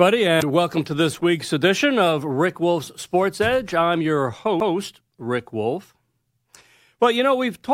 everybody, and welcome to this week's edition of Rick Wolf's Sports Edge. I'm your host, Rick Wolf. Well, you know, we've